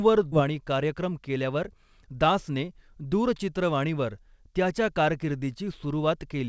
दूरचित्रवाणी कार्यक्रम केल्यावर दासने दूरचित्रवाणीवर त्याच्या कारकीर्दीची सुरुवात केली.